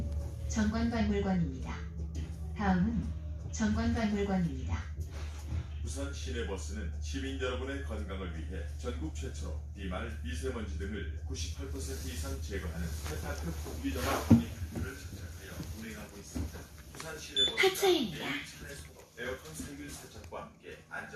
정관박물관입니다. 다음은 정관박물관입니다. 부산 시내버스는 시민 여러분의 건강을 위해 전국 최초로 비말, 미세먼지 등을 98% 이상 제거하는 페타크 공기정화 공익교를 장착하여 운행하고 있습니다. 부산 시내버스입니다 에어컨 생균 세척과 함께 안전하고